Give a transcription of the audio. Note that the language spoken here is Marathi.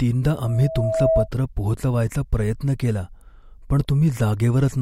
तीनदा आम्ही तुमचं पत्र पोहोचवायचा प्रयत्न केला पण तुम्ही जागेवरच